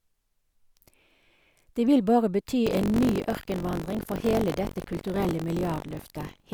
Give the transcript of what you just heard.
Det vil bare bety en ny ørkenvandring for hele dette kulturelle milliardløftet,